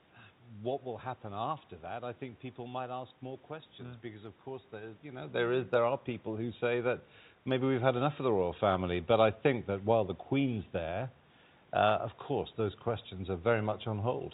what will happen after that, I think people might ask more questions mm. because, of course, there you know there is there are people who say that maybe we've had enough of the royal family. But I think that while the Queen's there, uh, of course, those questions are very much on hold.